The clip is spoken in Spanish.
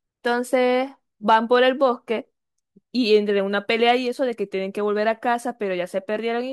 Entonces, van por el bosque y entre una pelea y eso de que tienen que volver a casa, pero ya se perdieron y